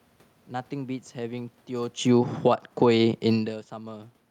nothing beats having Teochew Huat Kuih in the summer